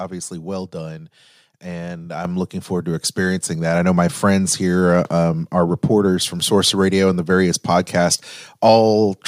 obviously well done. And I'm looking forward to experiencing that. I know my friends here, uh, um, our reporters from Source Radio and the various podcasts, all